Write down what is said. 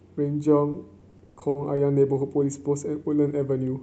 Renjong Ayer Neighbourhood Police Post and Woodland Avenue